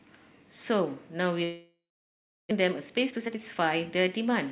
so now we're them a space to satisfy the demand